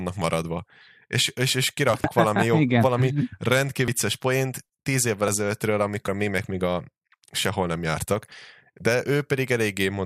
vannak maradva. És, és, és kiraknak valami, jó, valami rendkívül vicces poént 10 évvel ezelőttről, amikor a mémek még a sehol nem jártak. De ő pedig eléggé